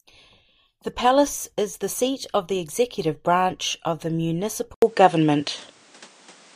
The Palace is the seat of the executive branch of the municipal government.